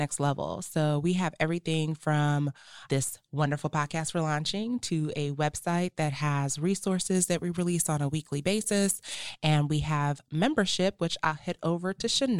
next level. So, we have everything from this wonderful podcast we're launching to a website that has resources courses that we release on a weekly basis. And we have membership, which I'll head over to Shanopa